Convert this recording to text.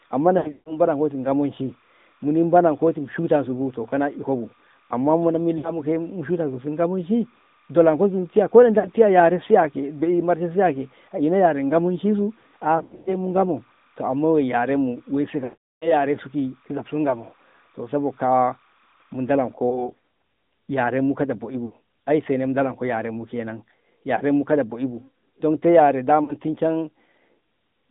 amma ne milla mu benen te ngaman ci mu nan bonen ko ti chu tan su bu kanan iko bu amma mu nan milla mu ke gi ta shi ngaman ci dolan ku tiya a ina yaren ngaman ci su a munima Ngamo to amma we yare mu a yaren su ka zab su Ngamo sabok ka yaren mu ka da bo i bu se na dalan ko yaren mu kenan yare mu kada bo i bu ta yare da tin chan